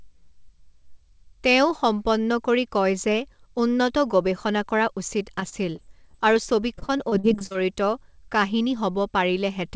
তেওঁ সম্পন্ন কৰি কয় যে উন্নত গৱেষণা কৰা উচিত আছিল আৰু ছবিখন অধিক জড়িত কাহিনী হ'ব পাৰিলেহেঁতেন।